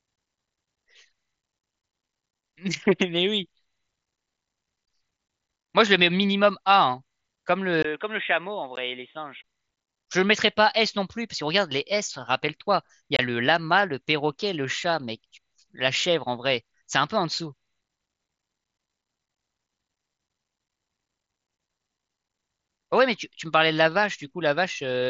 mais oui moi je le mets au minimum A hein. comme le comme le chameau en vrai et les singes je le mettrais pas S non plus parce que regarde les S rappelle-toi il y a le lama le perroquet le chat mec Tu- la chèvre en vrai c'est un peu en dessous Ah ouais mais tu, tu me parlais de la vache du coup la vache euh,